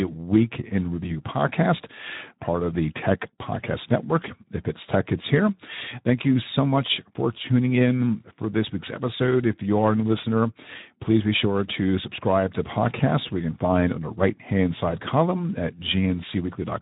Week in Review podcast, part of the Tech Podcast Network. If it's tech, it's here. Thank you so much for tuning in for this week's episode. If you are a listener, please be sure to subscribe to the podcast, where you can find on the right hand side column at gncweekly.com,